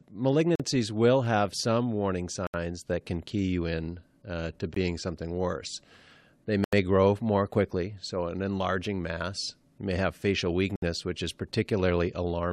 malignancies will have some warning signs that can key you in uh, to being something worse. They may grow more quickly, so an enlarging mass may have facial weakness, which is particularly alarming